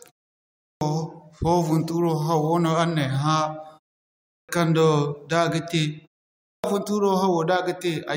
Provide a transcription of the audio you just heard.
Sohõ fo funturo hawo no araŋ na ay hã matekaŋ no da a ga te. funturo hawo da ga te ay